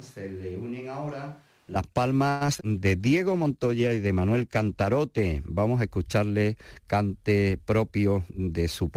se le unen ahora las palmas de Diego Montoya y de Manuel Cantarote. Vamos a escucharle cante propio de su